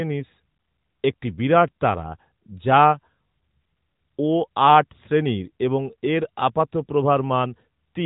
Orionis একটি বিরাট তারা যা ও আট শ্রেণীর এবং এর আপাত প্রভার মান